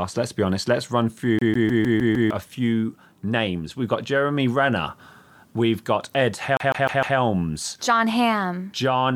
Let's be honest. Let's run through a few names. We've got Jeremy Renner. We've got Ed Helms, Jon Hamm, Jon